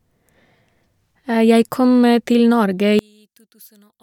Jeg kom til Norge i to tusen og